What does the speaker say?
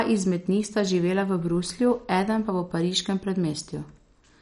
izmed njih sta živela v Bruslju, eden pa v pariškem predmestju.